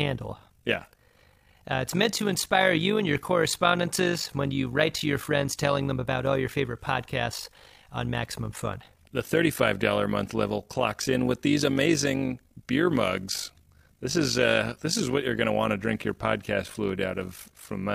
candle. Yeah. Uh, it's meant to inspire you and your correspondences when you write to your friends telling them about all your favorite podcasts on Maximum Fun. The $35 a month level clocks in with these amazing beer mugs this is uh, this is what you're going to want to drink your podcast fluid out of from